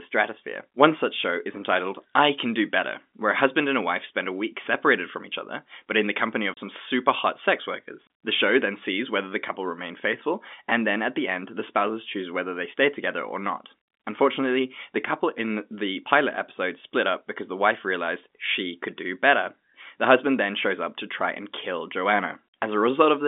stratosphere. One such show is entitled I Can Do Better, where a husband and a wife spend a week separated from each other, but in the company of some super hot sex workers. The show then sees whether the couple remain faithful, and then at the end, the spouses choose whether they stay together or not. Unfortunately, the couple in the pilot episode split up because the wife realized she could do better. The husband then shows up to try and kill Joanna. As a result of